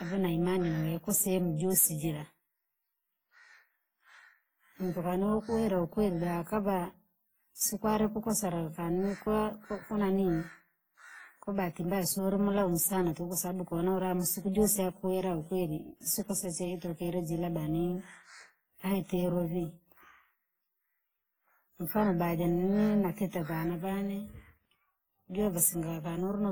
ave na imani nawe kwa sehemu jusi gira. muntu vanu ukweli ukweli vakava sikwaru kukosera vanu kuuna nia. Kubahati mbaya sumlaumu sana tuku sabu kunurama sikujua sakwera ukweli sikuzake zote jira bani, aitero vi. Mfano, bayeni vateta vane vanne. Jua vasinga vanu vevo,